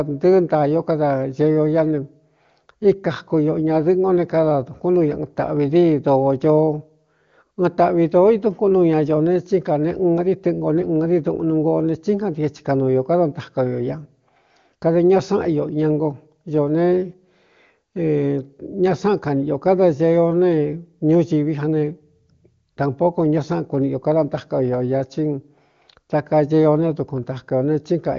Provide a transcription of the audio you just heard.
kantɨɨ ntaā io kada ñee io ñá ne ikaku o ñādɨ̄ꞌɨn go ne kadadukún nu ñaꞌɨn tāꞌvi díi doo ñoo ɨɨn taꞌvi dōo i dukún nuu ña ño ne tsín kā ne un di tɨꞌɨn go ne uɨn din duꞌnu ngo ne tsín kantie thikan nuu ñō káda ntaka o ō ña kada ñá sáꞌan io iña no ño ne ña sáꞌan kaniꞌi ō kada ñee ño nee ñuñivi ane tānpáó ko ña sáꞌan kuniꞌ ō kada ntáka o ō ña chí ta kaa ñee o ne dukun ntaka ō ne tsín ka